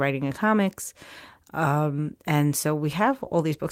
writing, a comics. Um, and so we have all these books